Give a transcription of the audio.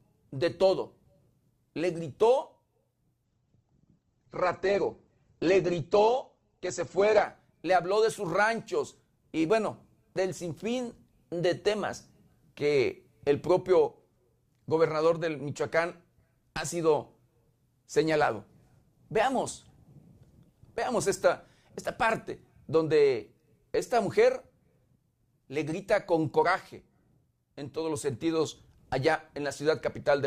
de todo. Le gritó ratero, le gritó que se fuera, le habló de sus ranchos y bueno, del sinfín de temas que el propio gobernador del Michoacán ha sido señalado. Veamos, veamos esta, esta parte donde esta mujer le grita con coraje en todos los sentidos allá en la ciudad capital